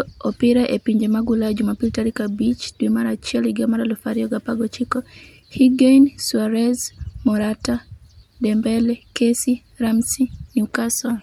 Opira e Pinje mag Ulaya Jumapil tarik 05.01.2019: Higuain, Suarez, Morata, Dembele, Kessie, Ramsey, Newcastle